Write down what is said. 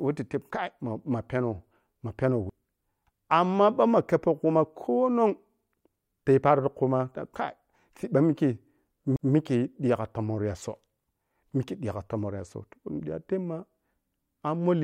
teb tah kaii ma pɛnou-ma pɛnou weh amma ɓou khama khebpo khumam konong tayi paro ti khu ma tabta kaii sibba mikkei-mikkei digi kha tomon ya rotso mikke digi kha tomon rotso, tol nidiii tah tebma ammolli